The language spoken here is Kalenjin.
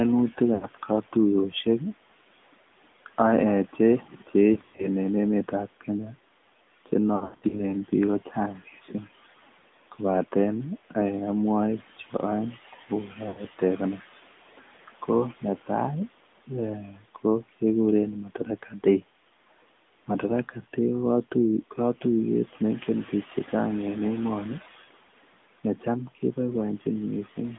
Kainutik ab katuiyoshek cheyechen en emet en ab Kenya konaatin en bik kochangak mising kobaten amwae kityo aeng kobeku arawet ketebenam ko netai kekuren Madara day ko madaraka day ko katuiyetneingenbik chechang en emoni necham kebaibainchin